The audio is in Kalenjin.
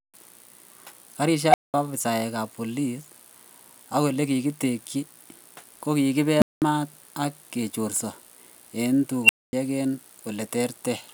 Garisiek afisaek ak polis ak ole kigitekyi kogikibel maat ak kechorso en tugosiek en ole ter ter